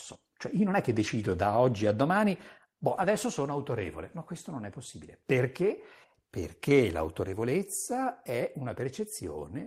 Cioè io non è che decido da oggi a domani, boh, adesso sono autorevole. ma questo non è possibile. Perché? Perché l'autorevolezza è una percezione